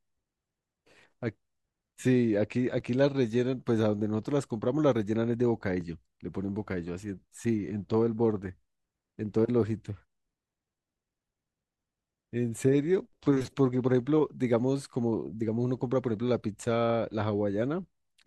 Ac- sí, aquí, aquí las rellenan, pues a donde nosotros las compramos las rellenan es de bocadillo. Le ponen bocadillo así, sí, en todo el borde, en todo el ojito. ¿En serio? Pues porque, por ejemplo, digamos, como, digamos, uno compra, por ejemplo, la pizza, la hawaiana,